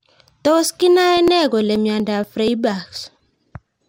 Tos kinae nee kole miondop Freiberg's